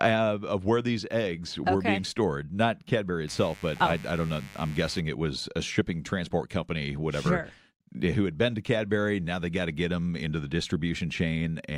uh, of where these eggs were okay. being stored. Not Cadbury itself, but oh. I, I, don't know. I'm guessing it was a shipping transport company, whatever. Sure. Eh, who had been to Cadbury? Now they got to get them into the distribution chain,